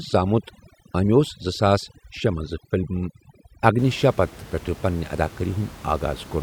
زامُت، أمۍ اوس زٕساس شے منٛز فلم اگنیشاپتھ پٮ۪ٹھٕ پنِنہِ اداکٲری ہُنٛد آغاز